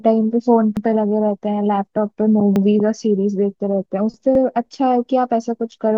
time पे phone पे लगे रहते हैं लैपटॉप पे मूवीज और सीरीज देखते रहते हैं उससे अच्छा है कि आप ऐसा कुछ करो